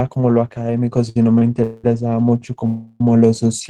como lo académico, sino me interesaba mucho como lo social